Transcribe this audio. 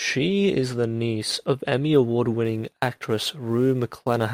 She is the niece of Emmy Award-winning actress Rue McClanahan.